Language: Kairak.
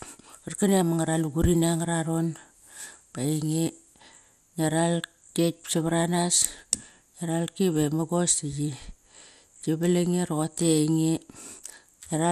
pat karkani ama ngara lugurini angararon. Ba ainge ngia ral kekt savar anas, ngia ralki ve mugos diqi valange roqotei nge ngia